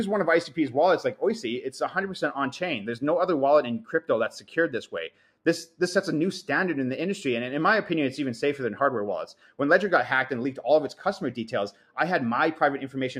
one of ICP's wallets like OISI, it's 100% on chain. There's no other wallet in crypto that's secured this way. This this sets a new standard in the industry, and in my opinion, it's even safer than hardware wallets. When Ledger got hacked and leaked all of its customer details, I had my private information